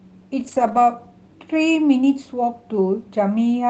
it's about three minutes' walk to Jamiyah